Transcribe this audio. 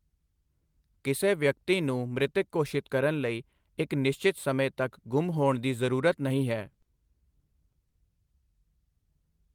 ਕਿਸੇ ਵਿਅਕਤੀ ਨੂੰ ਮ੍ਰਿਤਿਕ ਘੋਸ਼ਿਤ ਕਰਨ ਲਈ ਇੱਕ ਨਿਸ਼ਚਿਤ ਸਮੇਂ ਤੱਕ ਗੁੰਮ ਹੋਣ ਦੀ ਜ਼ਰੂਰਤ ਨਹੀਂ ਹੈ।